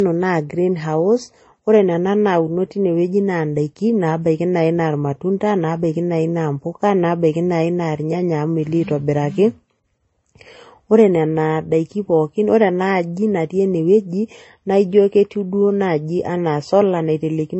naa greenhouse ore nena naauno tinewueji naa ndaikin naabaiki naai naa irmatunda naabaiki naa impuka nebaiki naa irnyanya amu melio aitobiraki, ore nena daiki pookin ore ena aaji natii ene wueji naa ijio ketiu duo naaji enaa solar naitelekino